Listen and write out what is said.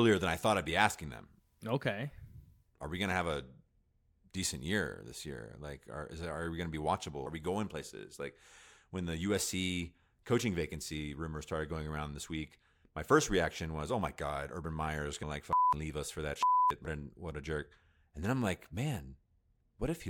earlier than I thought I'd be asking them. Okay. Are we gonna have a decent year this year? Like, are is are we gonna be watchable? we going places? Like, when the USC coaching vacancy rumors started going around this week, my first reaction was, "Oh my God, Urban Meyer is gonna like leave us for that shit. an what a jerk." And then I'm like, man, what if he